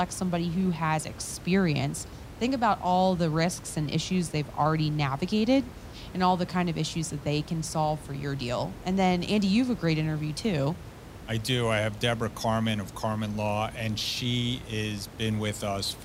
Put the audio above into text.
somebody who has experience, think about all the risks and issues they've already navigated and all the kind of issues that they can solve for your deal. And then Andy, you've a great interview too. I do. I have Deborah Carmen of Carmen Law, and she has been with us